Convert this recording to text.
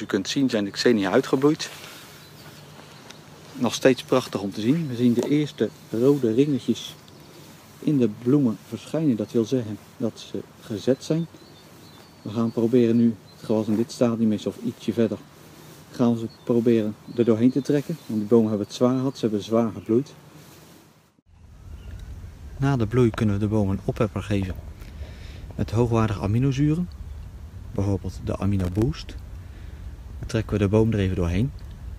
u kunt zien zijn de Xenia uitgebloeid. Nog steeds prachtig om te zien. We zien de eerste rode ringetjes in de bloemen verschijnen. Dat wil zeggen dat ze gezet zijn. We gaan proberen nu, het gewas in dit stadium is of ietsje verder, gaan we ze proberen er doorheen te trekken. Want die bomen hebben het zwaar gehad, ze hebben zwaar gebloeid. Na de bloei kunnen we de bomen een ophepper geven met hoogwaardige aminozuren bijvoorbeeld de Amino Boost, trekken we de boom er even doorheen.